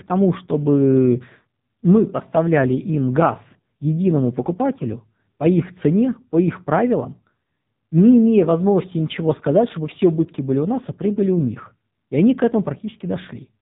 тому, чтобы мы поставляли им газ – единому покупателю по их цене, по их правилам, не имея возможности ничего сказать, чтобы все убытки были у нас, а прибыли у них. И они к этому практически дошли.